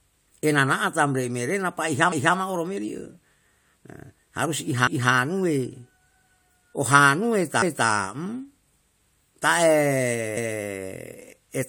enana'a remere epahiama oro meri yo harus ihanuwe, ohanuwe tam te'e